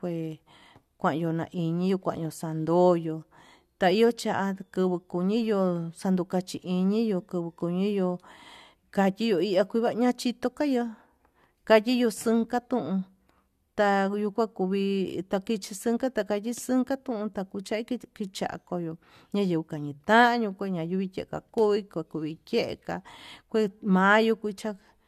kue kayuu ña'a iñi kuayo xando'i yo chayio cha'a kuni kuyi hó xandu kachiñi kuniyo kachio uñaya chindoke, iho kayiyo xunka tuun tayuu kua kuvi takichi xunka takayi xunka tunkakuchai kiya'a koyo'o, ñañii kuñitaku kuña'a yui kakubuu koi kovi kei ka kuemayu kicha'a